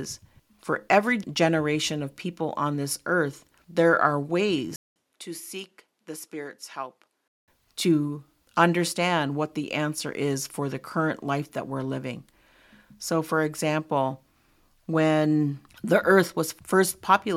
for every generation of people on this earth, there are ways to seek the Spirit's help, to understand what the answer is for the current life that we're living. So, for example, when the earth was first